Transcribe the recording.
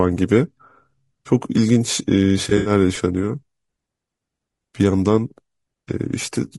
gibi. Çok ilginç e, şeyler yaşanıyor. Bir yandan e, işte